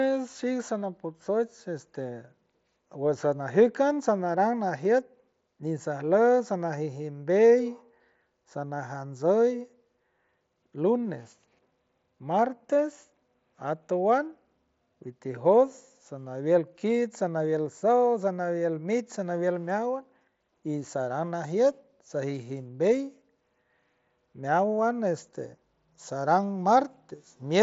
xik sanapotsojts este wasanajitca sanaranj majiet nisajlut sanajijitbiemy sanaj ansuy, lunes, martes atowan tijoots sanadiel kits, sanadiel saw, sanadiel mich, sanadiel meowan y saran najierts sajit jit mbey meowan este sarang martes,